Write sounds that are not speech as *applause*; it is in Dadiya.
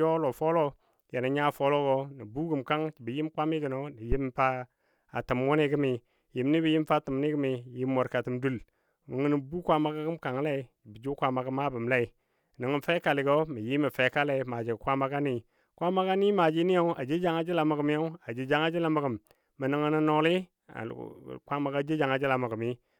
yɔ a lɔfolo yani nya fologɔ nə buugəm kang jəbɔ yɨm kwanigənɔ yɨm fa a təm wʊnɨ gəmi, yɨm ni bə yɨm fa təmni yɨm mʊrkatəm dul. Nəngɔ nə bu kwaama gəm kangle jəbɔ jʊ Kwaamagɔ maa bəmlei nəngɔ fɛkaligo mi mə fɛle a maaji Kwaama ga ni. Kwaama ni maaji niyo a jou jangajəl gəmi a jou janga jəl mə gəm mə nəngən na nɔɔli *hesitation* Kwaama jou janga jəl a mə gəmi,